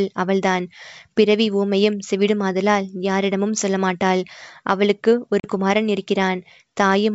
அவள்தான் பிறவி ஊமையும் ஆதலால் யாரிடமும் சொல்ல மாட்டாள் அவளுக்கு ஒரு குமாரன் இருக்கிறான் தாயும்